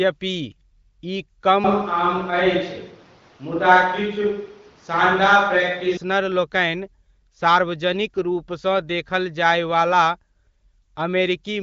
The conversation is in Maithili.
यद्यपि, ई कम आम अछि, मुदा किछु सांडा प्रैक्टिशनरलोकनि सार्वजनिक रूपसँ देखल जाय वाला अमेरिकी